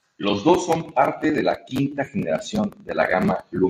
Los dos son parte de la quinta generación de la gama